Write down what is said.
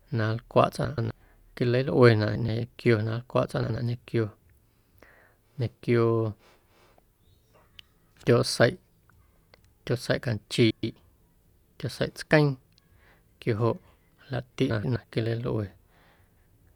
na nlcwaꞌ tsꞌaⁿnaꞌ quilalꞌuenaꞌ jeꞌ ñequio na nlcwaꞌ tsꞌaⁿnaꞌ ñequio ñequio tyooꞌseiꞌ tyooꞌseiꞌ canchiiꞌ tyooꞌseiꞌ tsqueeⁿ quio joꞌ laꞌtiꞌ na quilalꞌue